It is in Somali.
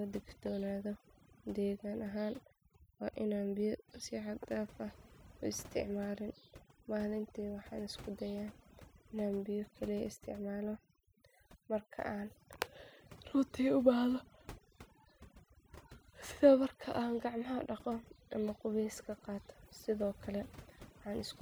digtoonaado deegaan ahaan waa inaan biyo si xad dhaaf ah u isticmaalin maalintii waxaan isku dayaa inaan biyo kaliya isticmaalo marka aan runtii u baahdo sida marka aan gacmaha dhaqo ama qubeyska qaato sidoo kale waxaan isku